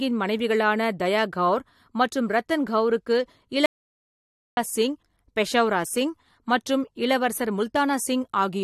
மனைவிகளான தயா கவுர் மற்றும் ரத்தன் கவுருக்கு சிங், பெஷௌரா சிங் மற்றும் இளவரசர் முல்தானா சிங் ஆகியோர்